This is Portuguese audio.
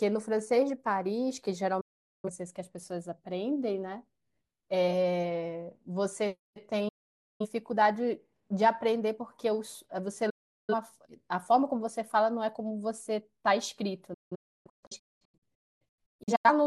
no francês de Paris, que geralmente francês que as pessoas aprendem, né? é, você tem dificuldade de aprender porque os- você uma a forma como você fala não é como você está escrito, né? Como está escrito. E já no